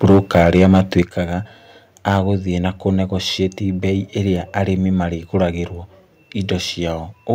Broker arĩa matũĩkaga agũthiĩ na kũ negotiate mbei ĩrĩa arĩmi marĩgũragĩrwo indo ciao,